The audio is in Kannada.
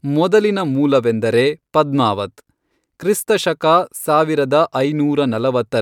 ಮೊದಲಿನ ಮೂಲವೆಂದರೆ ಪದ್ಮಾವತ್, ಕ್ರಿಸ್ತ ಶಕ ಸಾವಿರದ ಐನೂರ ನಲವತ್ತರಲ್ಲಿ